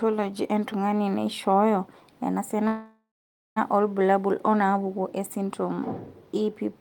ontology etung'ani neishooyo enasiana oorbulabul onaapuku esindirom ePPM